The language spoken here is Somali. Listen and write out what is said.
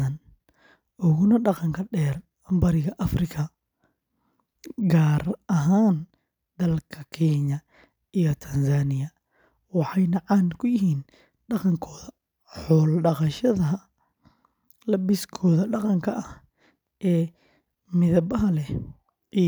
uguna dhaqanka dheer Bariga Afrika, gaar ahaan dalalka Kenya iyo Tanzania, waxayna caan ku yihiin dhaqankooda xoolo-dhaqashada, labiskooda dhaqanka ah ee midabbada leh,